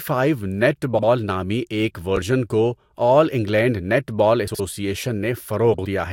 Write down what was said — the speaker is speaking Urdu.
فائیو نیٹ بال نامی ایک ورژن کو all England netball association نے فروغ دیا